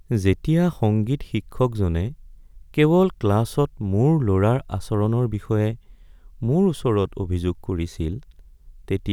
যেতিয়া সংগীত শিক্ষকজনে কেৱল ক্লাছত মোৰ ল'ৰাৰ আচৰণৰ বিষয়ে মোৰ ওচৰত অভিযোগ কৰিছিল তেতিয়া